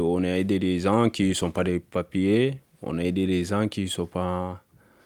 on a aidé les gens qui ne sont pas des papiers, on a aidé les gens qui ne sont pas.